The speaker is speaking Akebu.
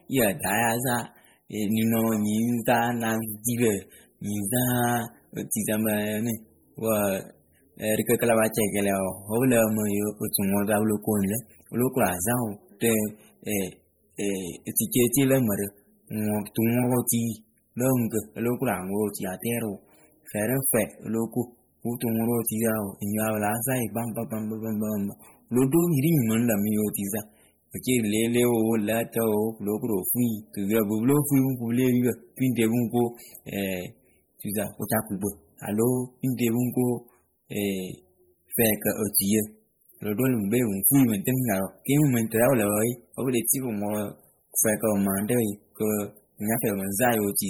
ɨyǝtayazaŋ eninɔ nyii ŋ ta nakʊtitirǝ nyizaŋ otuisa mǝyǝnǝ wǝ ǝrɨkǝ kɨ lapa cɛkɛlɛ wɔɔ wǝ pɨlǝ pǝmɨ yɨ otuŋʊrʊyɩsa pɨlo koŋlǝ o lóo korazaŋwɨ rɨ ticeece lǝ mǝrǝ ŋwɨ tuŋʊretii loŋuŋkǝ olokora ŋʊrʊ etui atɛrɨwʊ fɛrɨŋfɛ o lóo ko wɨ tuŋʊrʊ otuisa enyipǝ ya pɨ láa zaŋ wɨ baŋba baŋba baŋba wɨlo ɖo nyiriŋnyi mɨŋ lǝǝmɨ yotuisa kece lě leepǝ oo lǝ̌ ǝtǝpǝ oo pɨlo korofui duturǝ bɨ pɨlo fui pɨŋ kuŋ pɨle epiipǝ pɨŋ re pɨŋ ko tusa wɨcakukpǝ aloo pɨŋ re pɨŋ ko fkǝ otuiyǝ. wɨlo ɖo lɨŋkpe bɨŋ fuiyɨ pɨŋ tɨnɨ rɨ nyarʊ kiniŋ mɨŋ tɨrɛ wɨ lǝ pǝwe wǝ pɨle tipɨ pɨ ŋʊrʊ kɨwkǝ pɨ maŋrɛwe kɨ pɨ nyafɛ pɨŋ zaŋ yotuisa